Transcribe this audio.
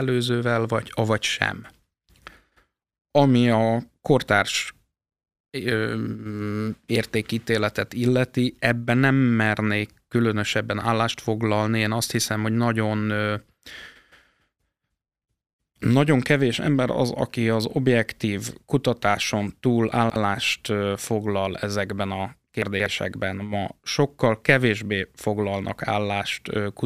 megelőzővel, vagy avagy sem. Ami a kortárs értékítéletet illeti, ebben nem mernék különösebben állást foglalni. Én azt hiszem, hogy nagyon nagyon kevés ember az, aki az objektív kutatáson túl állást foglal ezekben a kérdésekben ma sokkal kevésbé foglalnak állást